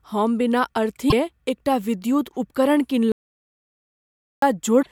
हम बिना अर्थिन्गकेँ एक टा विद्युत उपकरण किनलहुँ